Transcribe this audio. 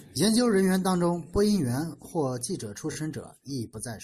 研究人员当中播音员或记者出身者亦不在